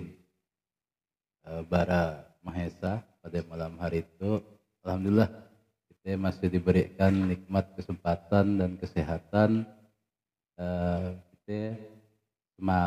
uh, Bara Mahesa pada malam hari itu Alhamdulillah kita masih diberikan nikmat kesempatan dan kesehatan eh, kita